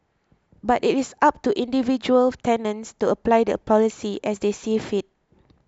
but it is up to individual tenants to apply the policy as they see fit